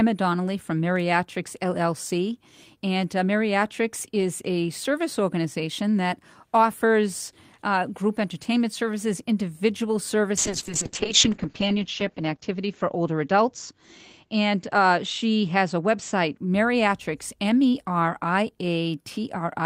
Emma Donnelly from Meriatrics LLC. And uh, Meriatrics is a service organization that offers uh, group entertainment services, individual services, visitation, companionship, and activity for older adults. And uh, she has a website, Meriatrics, M E R I A T R I